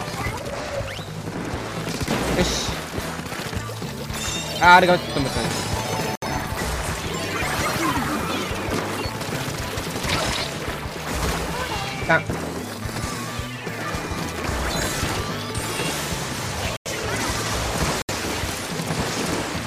あーあれがちょっと無駄です3